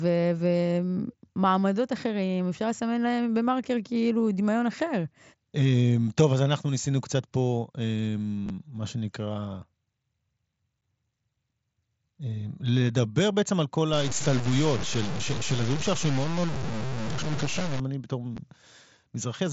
ומעמדות אחרים, אפשר לסמן להם במרקר כאילו דמיון אחר. אמ, טוב, אז אנחנו ניסינו קצת פה, אמ, מה שנקרא, אמ, לדבר בעצם על כל ההצטלבויות של, של, של הזהות שלך, שהיא מאוד מאוד, איך גם קשה, גם אני בתור מזרחי, אז